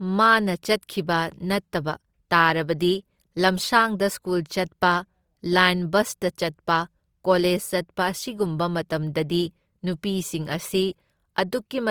ꯃꯥꯅ ꯆꯠꯈꯤꯕ ꯅꯠꯇꯕ ꯇꯥꯔꯕꯗꯤ ꯂꯝꯁꯥꯡꯗ ꯁ꯭ꯀꯨꯜ ꯆꯠꯄ, ꯂꯥꯏꯟ ꯕꯁꯇ ꯆꯠꯄ, ꯀꯣꯂꯦꯁ ꯆꯠꯄ ꯑꯁꯤꯒꯨꯝꯕ ꯃꯇꯝꯗꯗꯤ ꯅꯨꯄꯤꯁꯤꯡ ꯑꯁꯤ ꯑꯗꯨꯛꯀꯤ